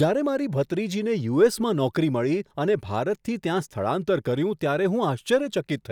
જ્યારે મારી ભત્રીજીને યુ. એસ. માં નોકરી મળી અને ભારતથી ત્યાં સ્થળાંતર કર્યું ત્યારે હું આશ્ચર્યચકિત